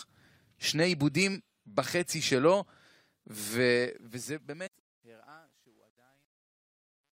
שני עיבודים בחצי שלו, ו, וזה באמת הראה שהוא עדיין, הוא עדיין